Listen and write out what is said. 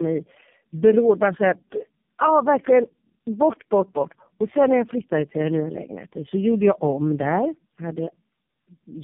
i beråd, bara så här, ja verkligen bort, bort, bort. Och sen när jag flyttade till den nya lägenheten så gjorde jag om där. Jag hade